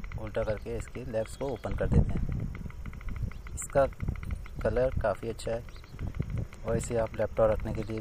उल्टा करके इसके लेग्स को ओपन कर देते हैं इसका कलर काफ़ी अच्छा है और इसे आप लैपटॉप रखने के लिए